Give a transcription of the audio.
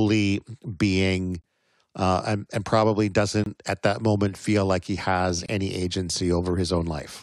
being, uh, and, and probably doesn't at that moment feel like he has any agency over his own life.